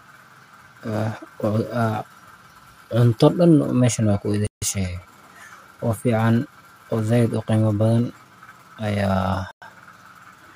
cunto dan meshan wey kuidhishahe oo fican oo zaid uqima badhan ayaan